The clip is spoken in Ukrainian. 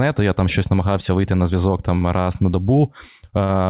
я там щось намагався вийти на зв'язок там раз на добу. Е,